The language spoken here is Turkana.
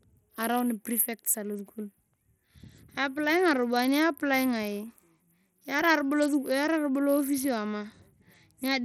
araun prefect aloskul. apluing yeara robo loofisi ama `nia